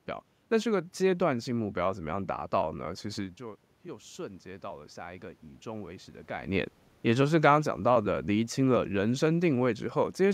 标。那这个阶段性目标怎么样达到呢？其实就又瞬间到了下一个以终为始的概念，也就是刚刚讲到的，厘清了人生定位之后，接